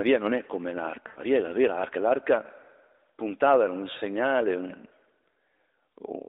Maria non è come l'arca, Maria è la vera arca. L'arca puntava, era un segnale, un,